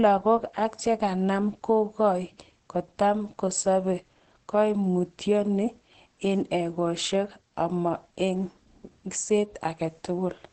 logok ak cheganam kogong'io, kotam kosobe koimutioni en egosiek omo eng'set agetugul.